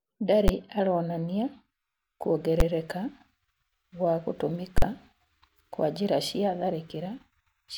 Ndari ironania kũongerereka gwa gũtũmĩka kwa njĩra cĩa tharĩkĩra